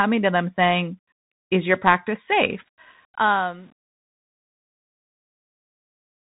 coming to them saying, Is your practice safe? Um, what